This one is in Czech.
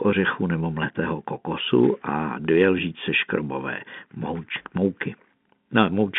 ořechů nebo mletého kokosu a dvě lžíce škrobové mouč, mouky. Ne, moučky,